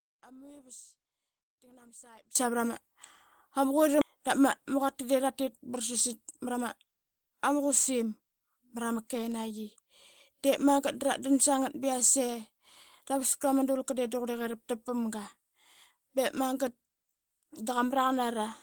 savrama ama quiramga dap ma quata de ratit bra saisai mrama qusim mrama kenaqi. De magat drat dan sangat ba yase, dap askrl ama dulka de da qurliqe raptap pamga bep magat da qamraqan ara